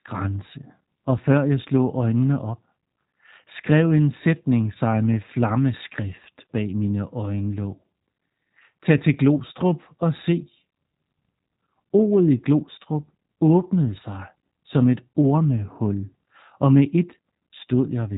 grænse, og før jeg slog øjnene op, skrev en sætning sig med flammeskrift bag mine øjenlåg. Tag til Glostrup og se. Ordet i Glostrup åbnede sig som et ormehul, og med et stod jeg ved